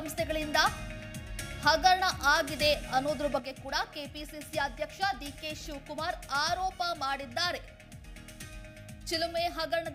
ಸಂಸ್ಥೆಗಳಿಂದ ಹಗರಣ ಆಗಿದೆ ಅನ್ನೋದ್ರ ಬಗ್ಗೆ ಕೂಡ ಕೆಪಿಸಿಸಿ ಅಧ್ಯಕ್ಷ ಡಿ ಕೆ ಶಿವಕುಮಾರ್ ಆರೋಪ ಮಾಡಿದ್ದಾರೆ ಚಿಲುಮೆ ಹಗರಣದ